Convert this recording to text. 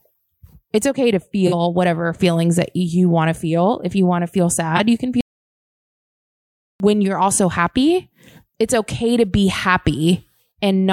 it's okay to feel whatever feelings that you want to feel if you want to feel sad you can feel when you're also happy it's okay to be happy and